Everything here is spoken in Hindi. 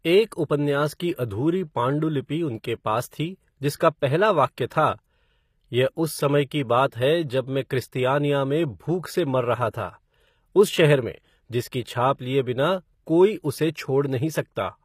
एक उपन्यास की अधूरी पाण्डुलिपि उनके पास थी, जिसका पहला वाक्य था, यह उस समय की बात है, जब मैं, क्रिस्तियानिया में भूख से मर रहा था, उस शहर में, जिसकी छाप लिए बिना, कोई उसे छोड़ नहीं सकता